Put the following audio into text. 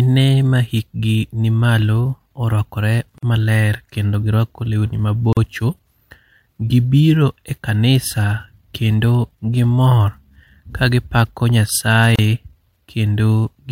Mine mahikgi ni malo orwakore maler, kendo girwako lewni mabocho. Gibiro e kanisa kendo gimor ka gipako nyasaye, kendo